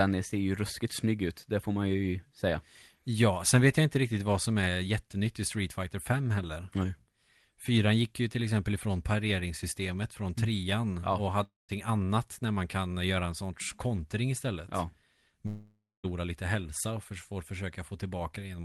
den ser ju ruskigt snygg ut, det får man ju säga. Ja, sen vet jag inte riktigt vad som är jättenytt i Street Fighter 5 heller. Nej. Fyran gick ju till exempel ifrån pareringssystemet från mm. trean ja. och hade någonting annat när man kan göra en sorts kontring istället. Ja förlorar lite hälsa och får försöka få tillbaka det genom